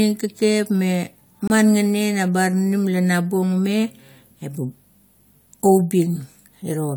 kekep, me man gane na baranim la nabung ume. Olsem o ubing iro